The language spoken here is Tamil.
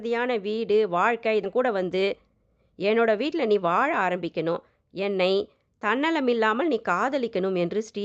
வசதியான வீடு வாழ்க்கை என் கூட வந்து என்னோட வீட்டில் நீ வாழ ஆரம்பிக்கணும் என்னை தன்னலமில்லாமல் நீ காதலிக்கணும் என்று